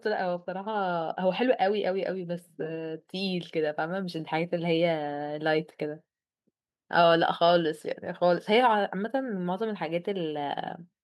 لا هو بصراحه هو حلو قوي قوي قوي بس آه، تقيل كده فاهمه مش الحاجات اللي هي لايت كده اه لا خالص يعني خالص هي ع- عامه معظم الحاجات ال-